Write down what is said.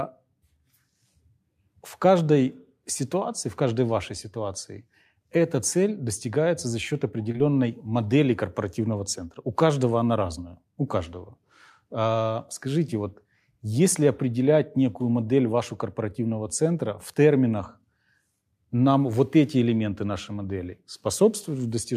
в каждой ситуации, в каждой вашей ситуации, эта цель достигается за счет определенной модели корпоративного центра. У каждого она разная. У каждого. А, скажите, вот если определять некую модель вашего корпоративного центра в терминах нам вот эти элементы нашей модели способствуют